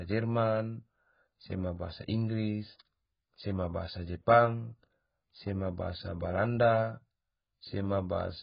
jerman, sema bahasa inggris, sema bahasa jepang, sema bahasa belanda, sema bahasa